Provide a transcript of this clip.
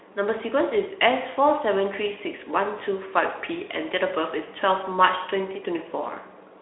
number sequence is S four seven three six one two five P and date of birth is twelve March twenty twenty four